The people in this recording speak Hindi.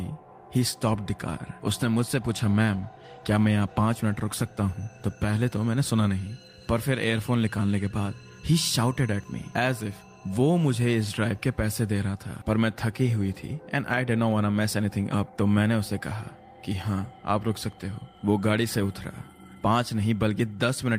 ही स्टॉप द कार उसने मुझसे पूछा मैम क्या मैं यहाँ पाँच मिनट रुक सकता हूँ तो पहले तो मैंने सुना नहीं पर फिर एयरफोन निकालने के बाद ही shouted at me as if वो मुझे इस ड्राइव के पैसे दे रहा था पर मैं थकी हुई थी and I didn't know one mess anything up तो मैंने उसे कहा कि हाँ आप रुक सकते हो वो गाड़ी से उतरा पाँच नहीं बल्कि दस मिनट